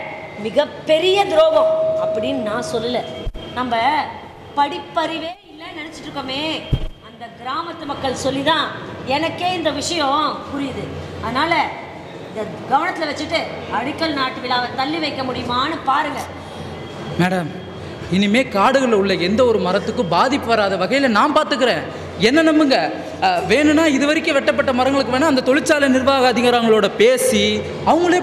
மிகப்பெரிய துரோகம் அப்படின்னு நான் சொல்லலை நம்ம படிப்பறிவே இல்லைன்னு நினச்சிட்டு இருக்கோமே அந்த கிராமத்து மக்கள் சொல்லி தான் எனக்கே இந்த விஷயம் புரியுது அதனால் இந்த கவனத்தில் வச்சுட்டு அடிக்கல் நாட்டு விழாவை தள்ளி வைக்க முடியுமான்னு பாருங்கள் மேடம் இனிமேல் காடுகளில் உள்ள எந்த ஒரு மரத்துக்கும் பாதிப்பு வராத வகையில் நான் பார்த்துக்கிறேன் என்ன நம்புங்க வேணும்னா இது வரைக்கும் வெட்டப்பட்ட மரங்களுக்கு வேணால் அந்த தொழிற்சாலை நிர்வாக அதிகாரங்களோட பேசி அவங்களே